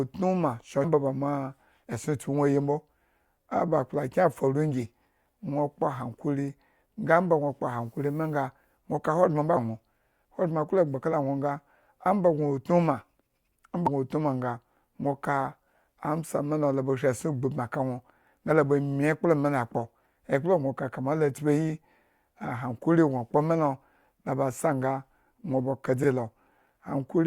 tnu ma shonshon omba ba ma eson atsibi ayi mbo. A ba kplakyen faru igi nwo kpo hankuri nga amba gno kpo hankuri me nga, nwo ka ahogbren bo nga, omba nwo utnu ma, omba nwo nga, nwo ka amsa me lo la ba shi eson agbu ubin aka nwo nga la ba mi ekplo melo kpo, akplo nwo kpo me lo la ba sa nga nwo ba ka dʒeʒilo hankuri